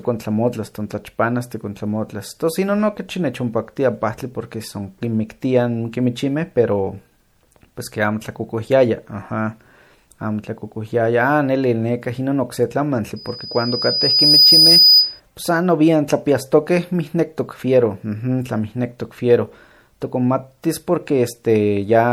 tokontlamotlas, tontlachpanas tikontlamotlas, tos inon okachi nechonpaktia n pahtli porque son kinmiktia n kimichinmeh pero pues keh amo tlakokohyaya, aha, amo tlakokohyawa. A nelli, nekah inon okse tlamantli porque cuando katteh kimichinmeh san nowian tlapiastokeh mihnektok wieron tlamihnektok wiero, tokonmatis porque este ya